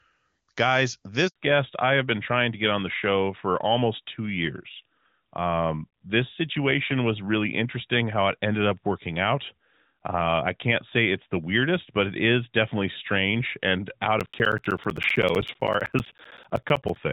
Guys, this guest I have been trying to get on the show for almost two years. Um, this situation was really interesting how it ended up working out. Uh, I can't say it's the weirdest, but it is definitely strange and out of character for the show as far as a couple